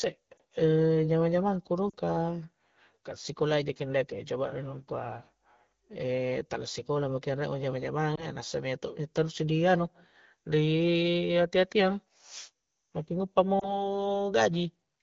isse' e' jamang'-jamang' ku do', kah kassikola'i jaki' andeke'e coba memang kua' e' tala sikola' maki anre'mo jamang'-jamangan' ya nassami tu' ituji tarrusu' di anu' di ati'-ati'ang nakke nguppa' mo gaji,